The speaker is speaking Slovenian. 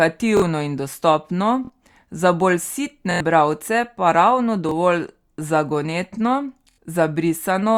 komunikativno in dostopno, za bolj sitne bralce pa ravno dovolj zagonetno, zabrisano,